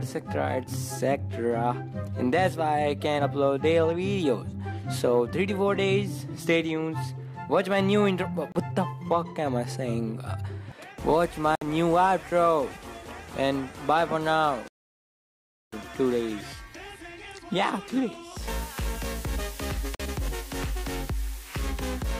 etc etc ah. and that's why i can't upload daily videos so three to four days stay tuned watch my new intro what the fuck am i saying uh, watch my new outro and bye for now two days yeah two days